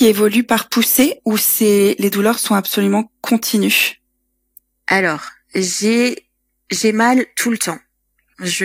évolue par poussée ou c'est les douleurs sont absolument continues Alors, j'ai j'ai mal tout le temps. Je